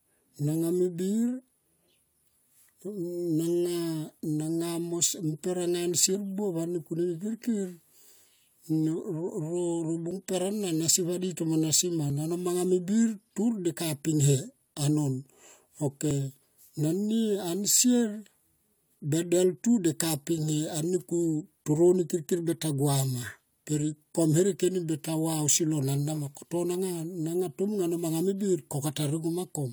Nanga me bir naga me mper anga ansier buop ani kune ni kirkir robung per ana nasi vadi tomo nasi ano manga me bir tu nde kaping ne ok nani ansier be deltu nde kaping ne ok nani ansier be deltu nde kaping ne toro ni kirkir beta gua ma per ikom herek eni beta va ausi lo nana ma koto nanga tomung anga me bir kom kata ringo ma kom